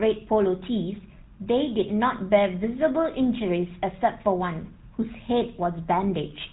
red polo tees they did not bear visible injuries except for one whose head was bandaged